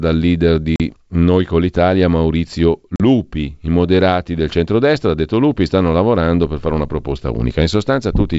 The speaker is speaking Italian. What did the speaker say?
dal leader di Noi con l'Italia, Maurizio Lupi. I moderati del centrodestra, ha detto Lupi, stanno lavorando per fare una proposta unica. In sostanza tutti i